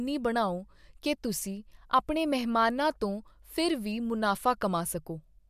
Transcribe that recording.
ਬਣਾਓ ਕਿ ਤੁਸੀਂ ਆਪਣੇ ਮਹਿਮਾਨਾਂ ਤੋਂ ਫਿਰ ਵੀ ਮੁਨਾਫ਼ਾ ਕਮਾ ਸਕੋ।